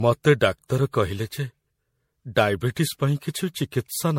ମତେ ଡାକ୍ତର କହିଲେ ଯେ ଡାଇବେଟିସ୍ ପାଇଁ କିଛି ଚିକିତ୍ସା